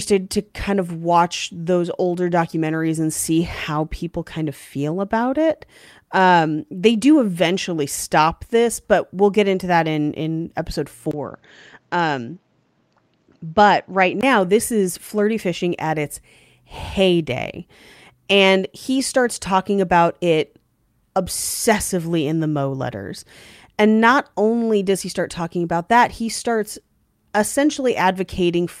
interested to kind of watch those older documentaries and see how people kind of feel about it um, they do eventually stop this but we'll get into that in in episode four um, but right now this is flirty fishing at its heyday. And he starts talking about it obsessively in the Mo letters. And not only does he start talking about that, he starts essentially advocating